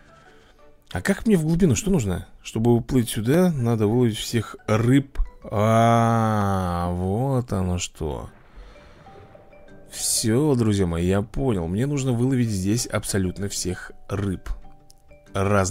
А как мне в глубину? Что нужно? Чтобы уплыть сюда, надо выловить всех рыб а, вот оно что. Все, друзья мои, я понял. Мне нужно выловить здесь абсолютно всех рыб. Разных,